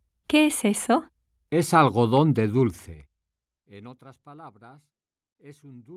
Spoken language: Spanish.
¿Qué es eso? Es algodón de dulce. En otras palabras, es un